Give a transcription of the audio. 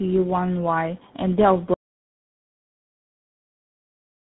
three one Y and Date of birth